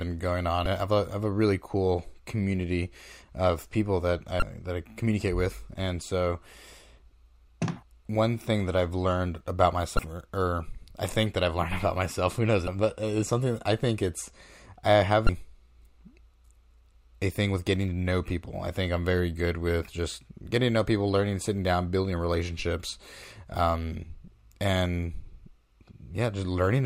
been going on. I have a I have a really cool community of people that I that I communicate with, and so one thing that I've learned about myself, or, or I think that I've learned about myself. Who knows point? But uh, it's something I think it's I have a thing with getting to know people. I think I'm very good with just getting to know people, learning, sitting down, building relationships, um, and yeah, just learning